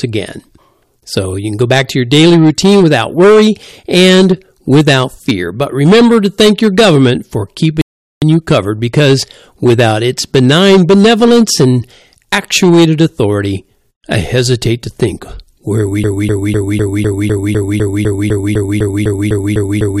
again. So you can go back to your daily routine without worry and without fear. But remember to thank your government for keeping you covered because without its benign benevolence and actuated authority, I hesitate to think where we'd